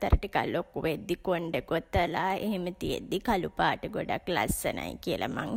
අර ටිකක් ලොකු වෙද්දී කොණ්ඩේ ගොතලා එහෙම තියෙද්දී කළු පාට ගොඩක් ලස්සනයි කියලා මං